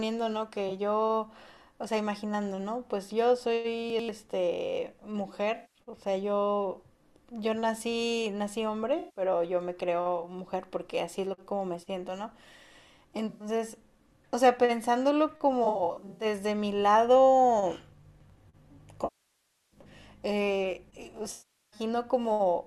¿no? Que yo, o sea, imaginando, ¿no? Pues yo soy, este, mujer, o sea, yo, yo nací, nací hombre, pero yo me creo mujer porque así es lo, como me siento, ¿no? Entonces, o sea, pensándolo como desde mi lado como Eh, o sea, imagino como,